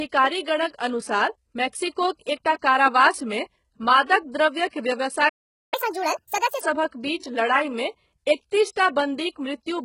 अधिकारीगणक अनुसार मेक्सिकोक एकटा कारावासमे मादक द्रव्यक व्यवसायसँ जुड़ल सदस्यसभक बीच लड़ाइमे एकतीसटा बन्दीक मृत्यु